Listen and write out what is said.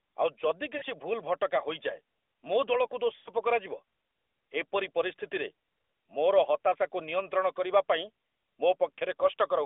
ଆଉ ଯଦି କିଛି ଭୁଲ୍ ଭଟକା ହୋଇଯାଏ ମୋ ଦଳକୁ ଦୋଷାରୋପ କରାଯିବ, ଏପରି ପରିସ୍ଥିତିରେ ମୋର ହତାଶାକୁ ନିୟନ୍ତ୍ରଣ କରିବା ପାଇଁ ମୋ ପକ୍ଷରେ କଷ୍ଟକର